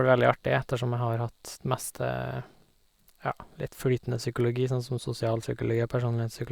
blir veldig artig ettersom jeg har hatt mest, ja, litt flytende psykologi sånn som sosialpsykologi og personlighetspsykologi.